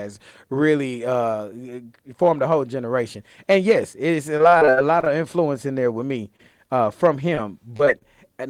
really uh, formed a whole generation. And yes, it is a lot of a lot of influence in there with me uh, from him, but